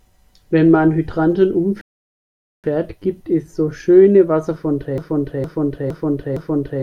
Wenn man Hydranten umfährt, gibt es so schöne Wasserfontänen.